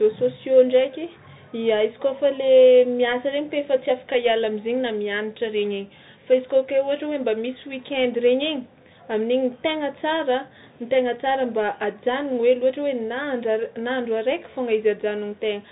sociaux ndraiky, ia izy kaofa le miasa regny ka efa tsy afaka hiala am'zaigny na mianatra regny igny, fa izy kôa ke ohatra hoe mba misy weekend regny igny amin'igny tegna tsara tegna tsara mba ajanono hely ohatra hoe na andra r- na andro araiky foagna izy ajanon-tegna